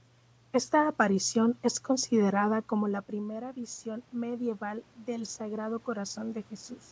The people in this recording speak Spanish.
Esta aparición es considerada como la primera visión medieval del Sagrado Corazón de Jesús.